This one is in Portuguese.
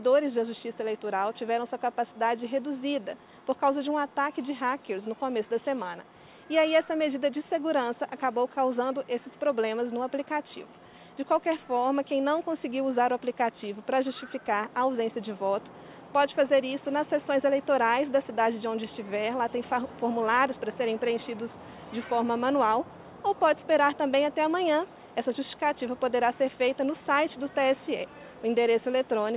servidores da Justiça Eleitoral tiveram sua capacidade reduzida por causa de um ataque de hackers no começo da semana. E aí essa medida de segurança acabou causando esses problemas no aplicativo. De qualquer forma, quem não conseguiu usar o aplicativo para justificar a ausência de voto pode fazer isso nas sessões eleitorais da cidade de onde estiver, lá tem formulários para serem preenchidos de forma manual, ou pode esperar também até amanhã. Essa justificativa poderá ser feita no site do TSE. O endereço eletrônico